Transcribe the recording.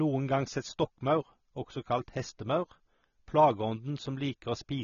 noen gang sett stokkmaur, også kalt hestemaur, plageånden som liker å spise